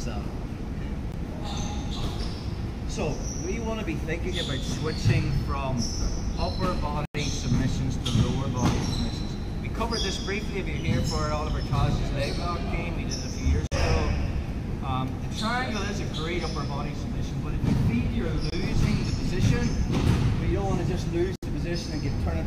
that. So we want to be thinking about switching from upper body submissions to lower body submissions covered this briefly if you're here for Oliver Cos's leg lock game we did a few years ago. Um, the triangle is a great upper body submission, but if you feel you're losing the position, but you don't want to just lose the position and get turn it